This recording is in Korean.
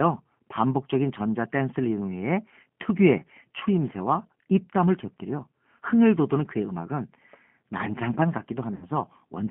반복적인 전자 댄스 리듬 위에 특유의 추임새와 입담을 곁들여 흥을 돋우는 그의 음악은 난장판 같기도 하면서